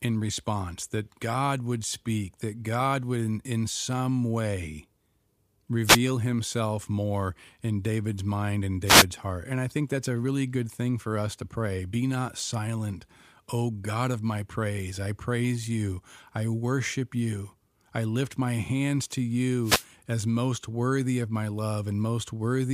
in response, that God would speak, that God would in, in some way reveal himself more in David's mind and David's heart. And I think that's a really good thing for us to pray. Be not silent, O God of my praise. I praise you. I worship you. I lift my hands to you as most worthy of my love and most worthy